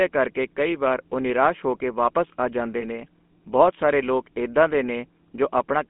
ਕਰਕੇ ਕਈ ਵਾਰੀ ਉਹ ਨਿਰਾਸ਼ ਹੋ ਕੇ ਵਾਪਸ ਆ ਜਾਂਦੇ ਨੇ ਬਹੁਤ ਸਾਰੇ ਲੋਕ ਇੱਦਾਂ ਦੇ ਨੇ ਜੋ ਆਪਣਾ